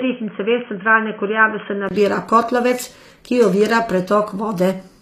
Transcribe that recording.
in ceveh centralne kurjave se nabira kotlovec, ki ovira pretok vode.